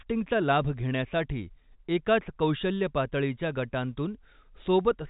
ड्राफ्टिंगचा लाभ घेण्यासाठी एकाच कौशल्य पातळीच्या गटांतून सोबत